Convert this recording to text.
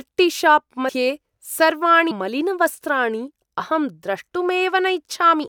डर्टीशाप् मध्ये सर्वाणि मलिनवस्त्राणि अहं द्रष्टुमेव न इच्छामि।